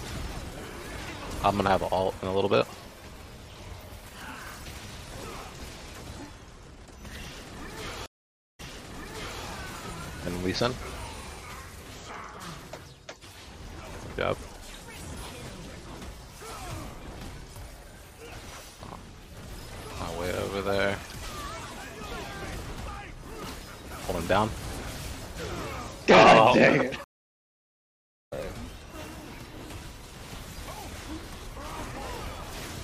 I'm gonna have an alt in a little bit. And we send. Good job. My way over there. Hold him down. God oh. dang it. alright.